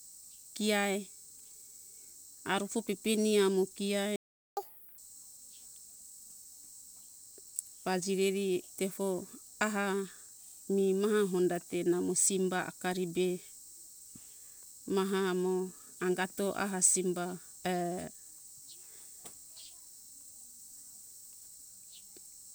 kia arufo pepemi amo kia pajireri tefo aha mi maha hondate namo simba akari be maha amo angato simba